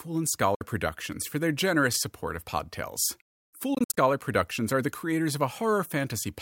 Fool and Scholar Productions for their generous support of Podtales. Fool and Scholar Productions are the creators of a horror fantasy